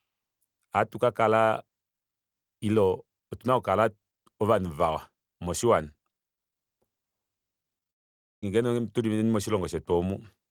ohatu kakala ile otuna okukala ovanhu vawa moshiwana ngeno tulyeni moshilongo shetu oomu